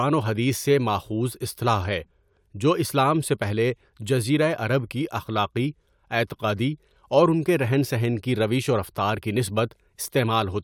و حدیث سے ماخؤذ اصطلاح ہے جو اسلام سے پہلے جزیرۂ عرب کی اخلاقی، اعتقادی اور ان کے رہن سہن کی روش و رفتار کی نسبت استعمال ہوتی